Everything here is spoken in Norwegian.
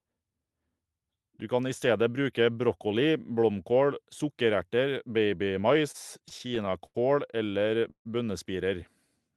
Du kan i stedet bruke brokkoli, blomkål, sukkererter, babymais, kinakål eller bønnespirer.